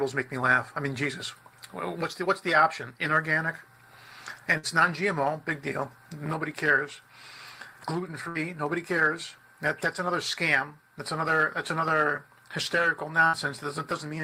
labels make me laugh. I mean, Jesus, what's the what's the option? Inorganic and it's non-GMO, big deal. Nobody cares. Gluten free, nobody cares. That, that's another scam. That's another that's another hysterical nonsense that doesn't doesn't mean